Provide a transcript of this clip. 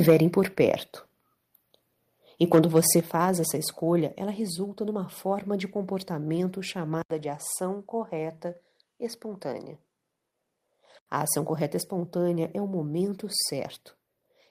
estiverem por perto. E quando você faz essa escolha, ela resulta numa forma de comportamento chamada de ação correta espontânea. A ação correta espontânea é o momento certo,